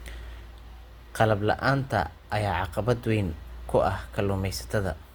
Qalab la'aanta ayaa caqabad weyn ku ah kalluumaysatada.